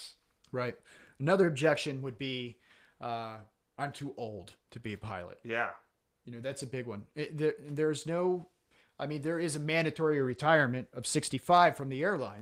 right. Another objection would be, uh, I'm too old to be a pilot. Yeah, you know that's a big one. It, there, there's no, I mean, there is a mandatory retirement of 65 from the airlines,